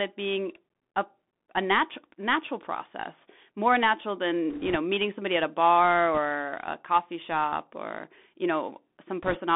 it being a, a natural process, more natural than you know meeting somebody at a bar or a coffee shop or you know some person